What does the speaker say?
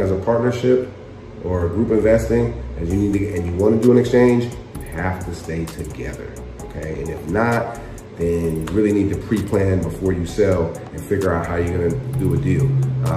as a partnership or a group investing and you need to, and you want to do an exchange, you have to stay together, okay? And if not, then you really need to pre-plan before you sell and figure out how you're gonna do a deal